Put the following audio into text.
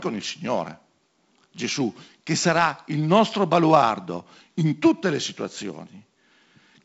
con il Signore. Gesù, che sarà il nostro baluardo in tutte le situazioni.